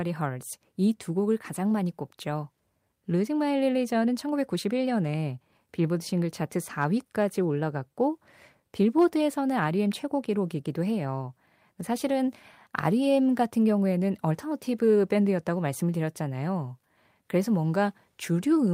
Hurts 이 두 곡을 가장 많이 꼽죠. Losing My Religion은 1991년에 빌보드 싱글 차트 4위까지 올라갔고 빌보드에서는 R.E.M 최고 기록이기도 해요. 사실은 R.E.M 같은 경우에는 얼터너티브 밴드였다고 말씀을 드렸잖아요. 그래서 뭔가 주류